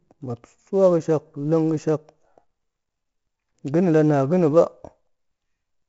muop swa ga̱shak, leng ga̱shak, ga̱na̱ lana ga̱na̱ ba,